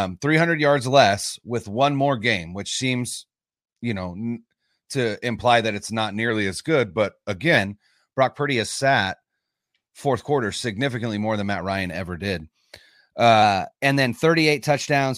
300 yards less with one more game, which seems, you know, n- to imply that it's not nearly as good, but again, Brock Purdy has sat fourth quarter, significantly more than Matt Ryan ever did. Uh, and then 38 touchdowns